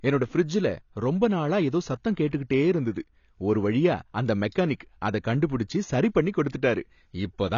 என்னோட ஃபிரிட்ஜ்ல ரொம்ப நாளா ஏதோ சத்தம் கேட்டுட்டே இருந்தது, ஒரு வழியா அந்த மெக்கானிக் அத கண்டுபிடிச்சு சரி பண்ணி கொடுத்துட்டாரு, இப்ப